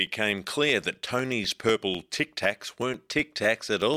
became clear that Tony's purple tic tacs weren't tic tacs at all.